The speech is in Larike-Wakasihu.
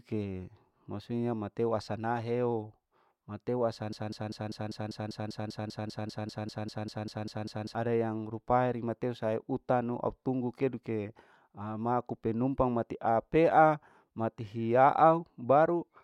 keduike, masia mateo wasanaheo, mateo wasanahee ada yang rupae matir sayor utanu au tunggu keduike, ama kupenumpang mati a pea mati hiaau baru